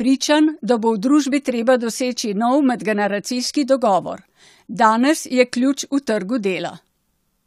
prepričan, da bo v družbi treba doseči nov medgeneracijski dogovor: "Danes je ključ v trgu dela.